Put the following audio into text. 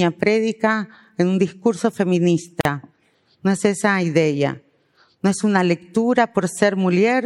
prédica en un discurso feminista. No es esa idea. No es una lectura por ser mujer,